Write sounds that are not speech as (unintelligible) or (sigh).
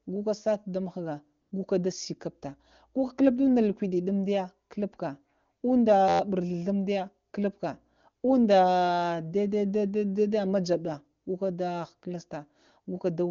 goka sata da mghga go ka da səhufta, lubu ŋda həkudə ŋ dəya, (unintelligible) ŋda ɓurghələ ŋ diya kulufka, umnz da dalidəidaya jaɓa goka kulusta goka